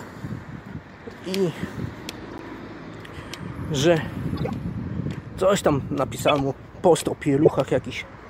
i że coś tam napisałem mu post o pieluchach jakiś,